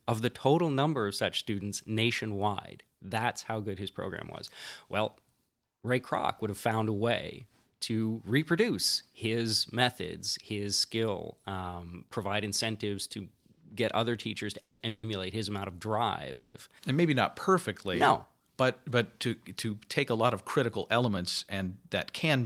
of the total number of such students nationwide. That's how good his program was. Well, Ray Kroc would have found a way to reproduce his methods, his skill, um, provide incentives to get other teachers to emulate his amount of drive. And maybe not perfectly. No. But but to to take a lot of critical elements and that can